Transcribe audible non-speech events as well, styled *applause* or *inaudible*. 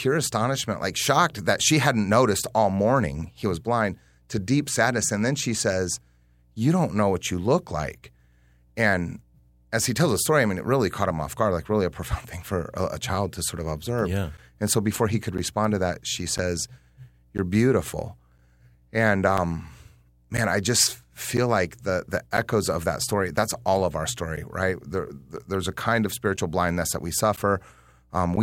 pure astonishment, like shocked that she hadn't noticed all morning he was blind, to deep sadness. And then she says, "You don't know what you look like," and as he tells the story, I mean, it really caught him off guard, like really a profound *laughs* thing for a, a child to sort of observe. Yeah. And so before he could respond to that, she says, "You're beautiful," and um, man, I just feel like the the echoes of that story. That's all of our story, right? There, there's a kind of spiritual blindness that we suffer. Um, we